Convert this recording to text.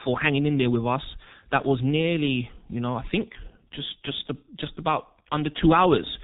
for hanging in there with us. That was nearly, you know, I think just just just about under two hours.